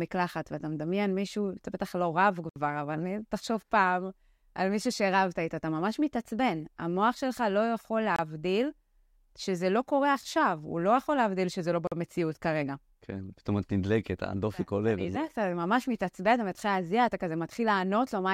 במקלחת ואתה מדמיין מישהו, אתה בטח לא רב כבר, אבל תחשוב פעם על מישהו שרבת איתו, אתה ממש מתעצבן. המוח שלך לא יכול להבדיל שזה לא קורה עכשיו, הוא לא יכול להבדיל שזה לא במציאות כרגע. כן, פתאום את נדלקת, הדופק עולה. אני זה, אתה ממש מתעצבן, אתה מתחיל להזיע, אתה כזה מתחיל לענות לו מה